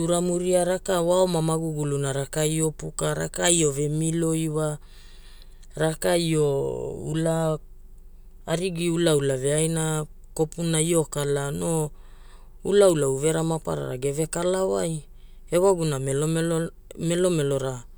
turamu ria raka waaoma guguluana rakai oi puka, raka oi vemilo iwa, raka oi ula, arigi ula ula veaina kopuna oi kalaa, noo ulaula uvera maparara geve kalawai. Ewagumona melomelo, melomelora